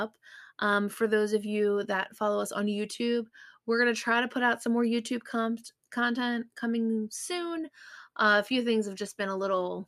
up? Um, for those of you that follow us on YouTube, we're going to try to put out some more YouTube com- content coming soon. Uh, a few things have just been a little